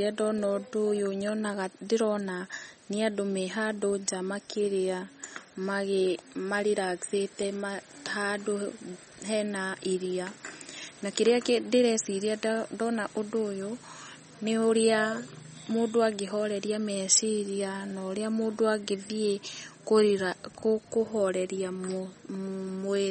ndona ũndũ ũyũ nyonaga, ndĩrona nĩ andũ me handũ nja makĩrĩa ma relax ĩte handũ hena iria, na kĩrĩa ndĩreciria ndona ũndũ ũyũ, nĩ ũrĩa mũndũ angĩhoreria meciria na ũrĩa mũndũ angĩthiĩ kũhoreria mwĩrĩ